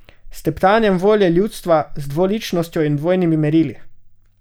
S teptanjem volje ljudstva, z dvoličnostjo in dvojnimi merili.